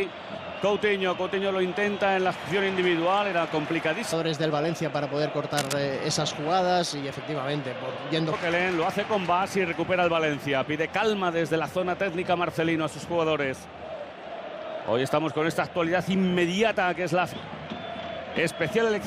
Coutinho. Coutinho lo intenta en la acción individual, era complicadísimo. del Valencia para poder cortar eh, esas jugadas y efectivamente, por yendo... lo hace con Bas y recupera el Valencia. Pide calma desde la zona técnica Marcelino a sus jugadores. Hoy estamos con esta actualidad inmediata que es la especial